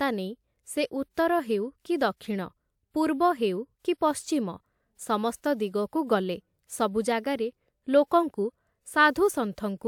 ନେଇ ସେ ଉତ୍ତର ହେଉ କି ଦକ୍ଷିଣ, ପୂର୍ବ ହେଉ କି ପଶ୍ଚିମ ସମସ୍ତ ଦିଗକୁ ଗଲେ, ସବୁ ଜାଗାରେ ଲୋକଙ୍କୁ, ସାଧୁ ସନ୍ଥଙ୍କୁ,